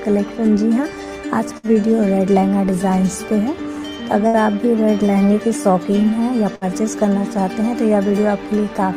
collection जी हाँ आज की वीडियो रेड लहंगा डिज़ाइंस पे है अगर आप भी रेड लहंगे के शौकीन हैं या परचेज़ करना चाहते हैं तो यह वीडियो आपके लिए काफ़ी